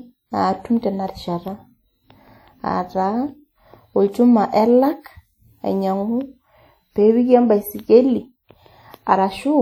naatum tena kata olchuma elak ainyang'u nepiki em'baisikil